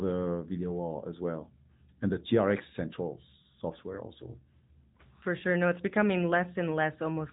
the video wall as well, and the TRX central software also. For sure. No, it's becoming less and less almost